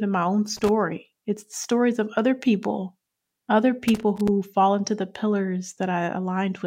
my own story. It's the stories of other people, other people who fall into the pillars that I aligned